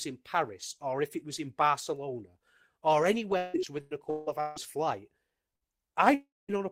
in Paris, or if it was in Barcelona, or anywhere that's within a couple of hours' flight, I'd on a